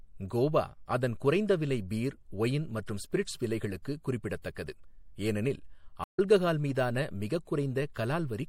கோவா அதன் குறைந்த விலை பீர், ஒயின் மற்றும் ஸ்பிரிட்ஸ் விலைகளுக்கு குறிப்பிடத்தக்கது, ஏனெனில் ஆல்கஹால் மீதான மிகக் குறைந்த கலால் வரி